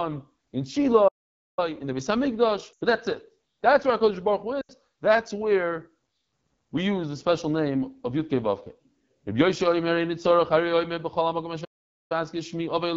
in Shiloh, in the Beis Hamikdash. But that's it. That's where Hakadosh Baruch Hu is. That's where we use the special name of Yudke Vavke. If in b'chol hamakom asher aske shmi ovei